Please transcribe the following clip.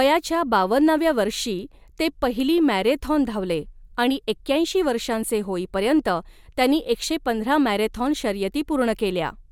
वयाच्या बावन्नाव्या वर्षी ते पहिली मॅरेथॉन धावले आणि एक्याऐंशी वर्षांचे होईपर्यंत त्यांनी एकशे पंधरा मॅरेथॉन शर्यती पूर्ण केल्या.